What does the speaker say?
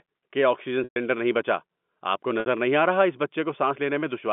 کہ oxygen cylinder نہیں بچا؟ آپ کو نظر نہیں آ رہا اس بچے کو سانس لینے میں دشواری